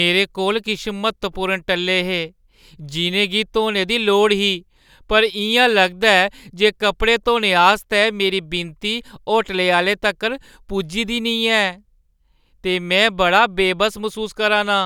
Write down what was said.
मेरे कोल किश म्हत्तवपूर्ण टल्ले हे जिʼनें गी धोने दी लोड़ ही, पर इ'यां लगदा ऐ जे कपड़े धोने आस्तै मेरी विनती होटलै आह्‌लें तगर पुज्जा दी नेईं ऐ , ते में बड़ा बेबस मसूस करा ना